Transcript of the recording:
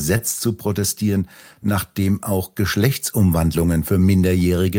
Gesetz zu protestieren, nach dem auch Geschlechtsumwandlungen für Minderjährige